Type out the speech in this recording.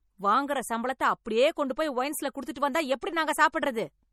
வாங்கற சம்பளத்தை அப்படியே கொண்டு போய் ஒயின்ஸ்ல் குடுத்துட்டு வந்தா எப்படி நாங்க சாப்பிடறது?